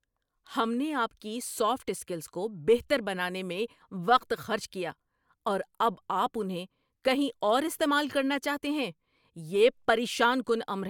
ہم نے آپ کی سافٹ اسکلز کو بہتر بنانے میں وقت خرچ کیا، اور اب آپ انہیں کہیں اور استعمال کرنا چاہتے ہیں؟ یہ پریشان کن امر